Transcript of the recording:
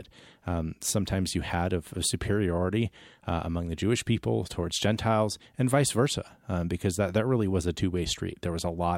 um, sometimes you had of, of superiority uh, among the jewish people towards gentiles and vice versa um, because that, that really was a two-way street there was a lot